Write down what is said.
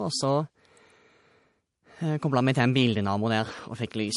Og så kobla vi til en bildynamo der og fikk lys.